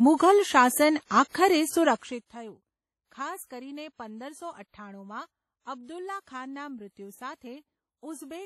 મુઘલ શાસન આખરે સુરક્ષિત થયું, ખાસ કરીને પંદરસો અઠ્ઠાણુંમાં અબ્દુલ્લા ખાનના મૃત્યુ સાથે ઉઝબેક